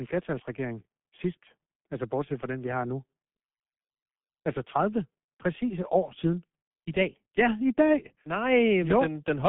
en flertalsregering sidst. Altså bortset fra den, vi har nu. Altså 30 præcise år siden. I dag? Ja, i dag. Nej, men Den, den